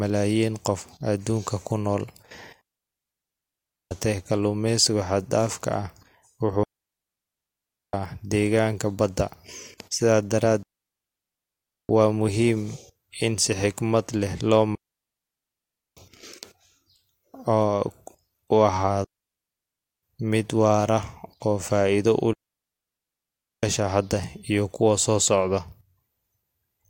malaayiin qof adduunka ku nool. ahaatee, kalluumaysiga xad-dhaafka ah wuxuu karaa deegaanka badda. Sidaa daradeed, waa muhiim in si xigmad leh loo oo u ahaado mid waara oo faa’iido u jiilasha hadda iyo kuwa soo socda